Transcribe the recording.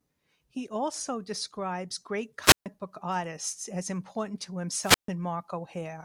He also describes "great comic book artists" as important to himself and Mark O'Hare.